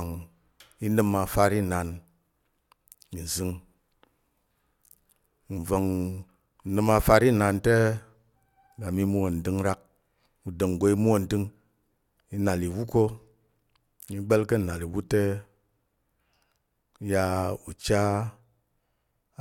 i nəm afar înan nzəng nva̱ng nnəm afar înan te mi ga mi mwo ndəng rak. Udanggo i mwo ndəng i nàl ìwu ko. Mi gba̱l ka̱ nnàl ìwu te, ya ucha